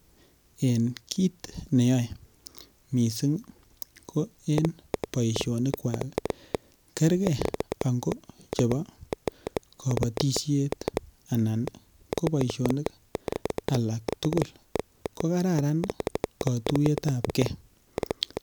en kit neyoe missing' ko en boisionikwak ii kerker inko chebo kobotishet anan koboishonik alak tugul kokararan kotuyetab kee